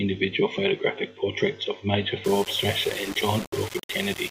individual photographic portraits of Major Forbes Thrasher and John Wilfred Kennedy.